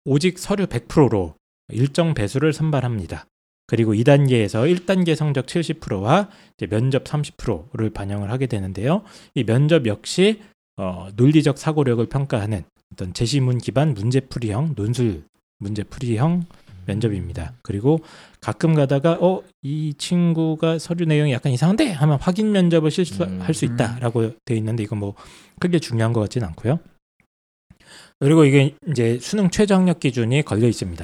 오직 서류 100%로 일정 배수를 선발합니다. 그리고 2단계에서 1단계 성적 70%와 면접 30%를 반영을 하게 되는데요. 이 면접 역시 어, 논리적 사고력을 평가하는 어떤 제시문 기반 문제풀이형 논술 문제풀이형 면접입니다. 그리고 가끔 가다가 어 이 친구가 서류 내용이 약간 이상한데 하면 확인 면접을 실수할 수 음. 있다라고 되어 있는데 이건 뭐 크게 중요한 것 같지는 않고요. 그리고 이게 이제 수능 최저 학력 기준이 걸려 있습니다.